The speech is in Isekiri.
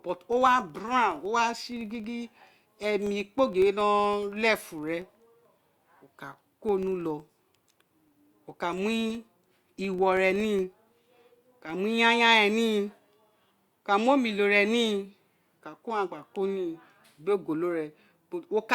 but o wa browon o wa sé gigi emi ikpogiri wé no ka mu iwo re ni wo ka yanya re ni wo ka mu omilo re níí wo ka ko ghan gba ko ni bo ogolo ne wo ka